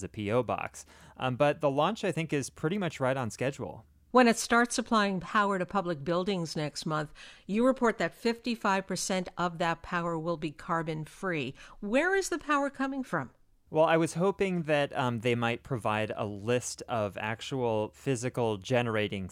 a PO box. Um, but the launch, I think, is pretty much right on schedule. When it starts supplying power to public buildings next month, you report that 55% of that power will be carbon free. Where is the power coming from? Well, I was hoping that um, they might provide a list of actual physical generating